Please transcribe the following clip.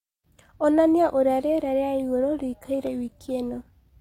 onanĩa ũrĩa rĩera rĩaĩgũrũ rĩĩkaĩre wikiĩnõ